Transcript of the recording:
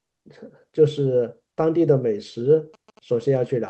就是当地的美食，首先要去了